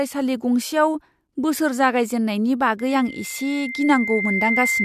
फरायसालि गंसेयाव बोसोर जागायजेननायनि बागै आं एसे गिनांगौ मोनदांगासिनो।